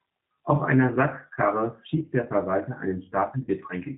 Auf einer Sackkarre schiebt der Verwalter einen Stapel Getränkekisten